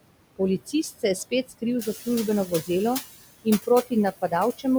Policist se je spet skril za službeno vozilo in proti napadalčevemu